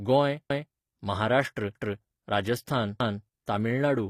Goa, Maharashtra, Rajasthan, Tamil Nadu,